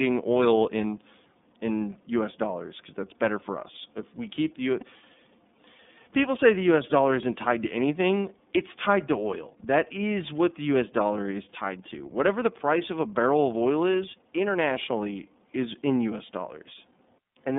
oil in in U.S. dollars because that's better for us. If we keep the U- people say the U.S. dollar isn't tied to anything, it's tied to oil. That is what the U.S. dollar is tied to. Whatever the price of a barrel of oil is internationally is in U.S. dollars, and